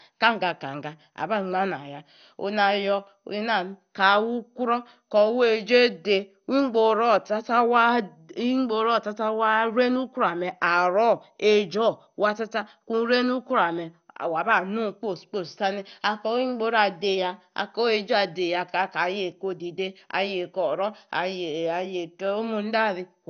kpana kpana abangba nang ya onu nayo yoor ona ha aka wu kruor weijei dei wu ingbo ru wa cha cha wa wungbo ruo cha cha waa rei ni kruor me aroo eijoor wa chcha waa kun rei nu kruor ame awo aba kung kpos kpos sa ni akkoh awingborou adeiya aka weichua dei ya kaka yei ko odidei ka ka yei kor oro ayie kor ayei ko omu indari